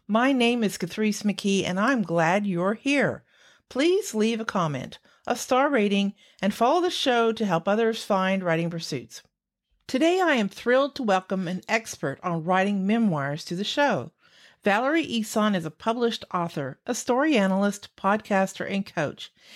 My name is Catrice McKee, and I'm glad you're here. Please leave a comment, a star rating, and follow the show to help others find writing pursuits. Today, I am thrilled to welcome an expert on writing memoirs to the show. Valerie Ihsan is a published author, a story analyst, podcaster, and coach.